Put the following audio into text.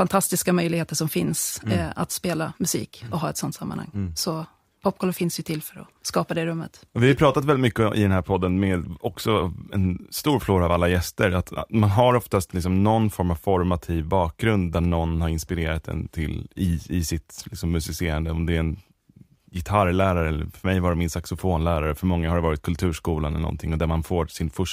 fantastiska möjligheter som finns mm. eh, att spela musik mm. och ha ett sånt sammanhang. Mm. Så Popcolor finns ju till för att skapa det rummet. Vi har pratat väldigt mycket i den här podden med också en stor flora av alla gäster, att man har oftast liksom någon form av formativ bakgrund där någon har inspirerat en till i, i sitt liksom musicerande, om det är en gitarrlärare, eller för mig var det min saxofonlärare, för många har det varit kulturskolan eller någonting och där man får sin första,